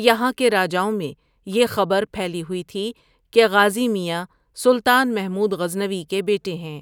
یہاں کے راجاؤں میں یہ خبرپھیلی ہوئی تھی کہ غازی میاں سلطان محمودغزنوی کے بیٹے ہیں ۔